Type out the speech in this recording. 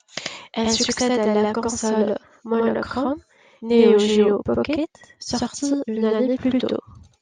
Elle succède à la console monochrome Neo-Geo Pocket, sortie une année plus tôt.